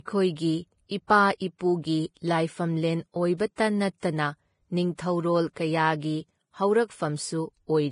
ꯑꯩꯈꯣꯏꯒꯤ ꯏꯄꯥ ꯏꯄꯨꯒꯤ ꯂꯥꯏꯐꯝꯂꯦꯟ ꯑꯣꯏꯕꯇ ꯅꯠꯇꯅ ꯅꯤꯡꯊꯧꯔꯣꯜ ꯀꯌꯥꯒꯤ ꯍꯧꯔꯛꯐꯝꯁꯨ